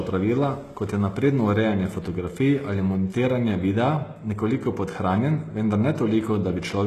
opravila, kot je napredno urejanje fotografij ali montiranje videa, nekoliko podhranjen, vendar ne toliko, da bi